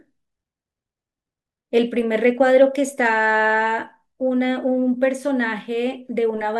El primer recuadro que está una, un personaje de una